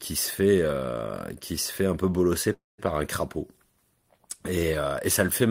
qui, se fait, qui se fait un peu bolosser par un crapaud. Et, et ça le fait